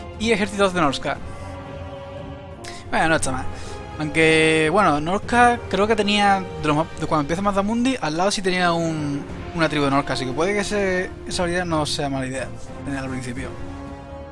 y ejércitos de Norska. Bueno, no está mal. Aunque, bueno, Norca creo que tenía, de, cuando empieza Mazamundi, al lado sí tenía un, una tribu de Norca, así que puede que esa habilidad no sea mala idea en el principio.